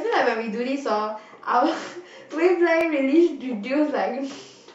mean like when we like do this orh our wavelength really reduce like